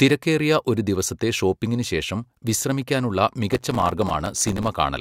തിരക്കേറിയ ഒരു ദിവസത്തെ ഷോപ്പിംഗിന് ശേഷം വിശ്രമിക്കാനുള്ള മികച്ച മാർഗമാണ് സിനിമ കാണൽ.